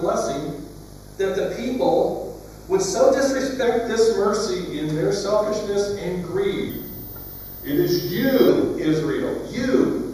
blessing that the people would so disrespect this mercy in their selfishness and greed. It is you, Israel, you,